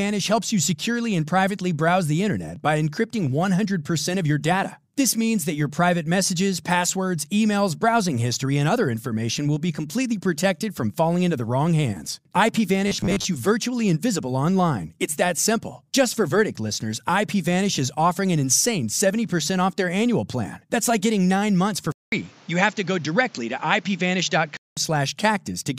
helps you securely and privately browse the internet by encrypting 100% of your data. This means that your private messages, passwords, emails, browsing history, and other information will be completely protected from falling into the wrong hands. IPVanish makes you virtually invisible online. It's that simple. Just for Verdict listeners, IPVanish is offering an insane 70% off their annual plan. That's like getting nine months for free. You have to go directly to ipvanish.com slash cactus to